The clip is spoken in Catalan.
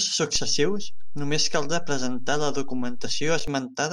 successius només caldrà presentar la documentació esmentada